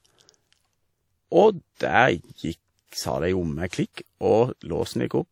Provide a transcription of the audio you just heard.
Og der gikk sa det jommen meg klikk, og låsen gikk opp.